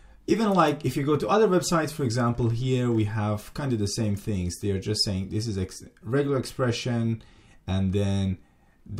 Even like if you go to other websites, for example, here we have kind of the same things. They're just saying this is ex regular expression and then,